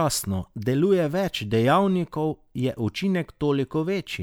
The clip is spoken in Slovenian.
sočasno deluje več dejavnikov, je učinek toliko večji.